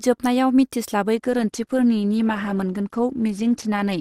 जोबनायाव मिथिस्लाबै गोरोन्थिफोरनि निमाहा मोनगोनखौ मिजिं थिनानै.